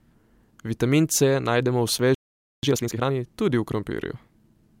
Vitamin C najdemo v sveži rastlinski hrani tudi v krompirju.